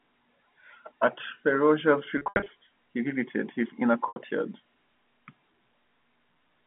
At Ferozshah's request, he visited his inner courtyard.